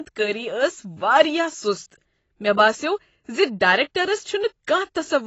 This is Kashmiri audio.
ہدایتکاری ٲس وارایاہ سُست۔ مےٚ باسیوٚو ز، ڈایریکٹرس چھُنہ کانہہ تصوُر